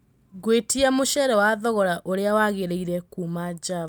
gwĩtia mũceere wa thogora ũrĩa wagĩrĩire kuuma java